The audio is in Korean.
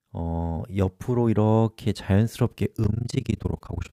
어, 옆으로 이렇게 자연스럽게 움직이도록 하고